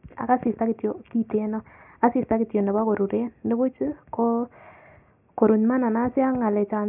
ak asista kityok kiteno, asista kityok nebo kororen nibuchi konkorut mananas yon ngalek chon